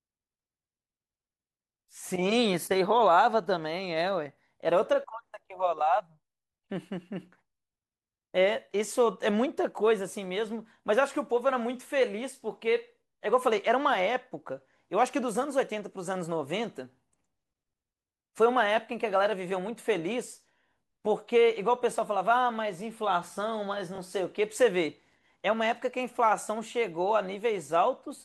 Sim, isso aí rolava também, é, ué. Era outra coisa que rolava. É, isso é muita coisa assim mesmo, mas eu acho que o povo era muito feliz porque, é igual eu falei, era uma época, eu acho que dos anos 80 para os anos 90 foi uma época em que a galera viveu muito feliz Porque, igual o pessoal falava, ah, mas inflação, mas não sei o quê, pra você ver. É uma época que a inflação chegou a níveis altos,